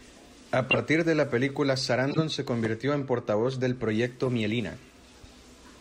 A partir de la película Sarandon se convirtió en portavoz del "Proyecto Mielina".